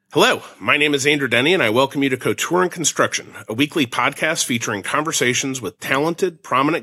Hello, my name is Andrew Denny, and I welcome you to Couture and Construction, a weekly podcast featuring conversations with talented, prominent